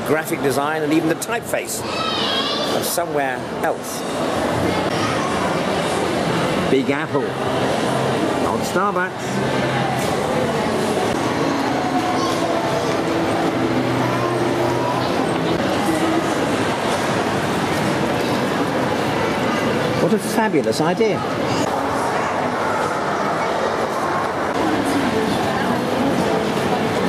graphic design and even the typeface of somewhere else. Big Apple on Starbucks. What a fabulous idea.